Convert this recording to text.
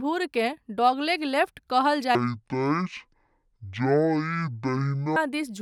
भूरकेँ 'dogleg left' कहल जाइत अछि जँ ई दहिना दिस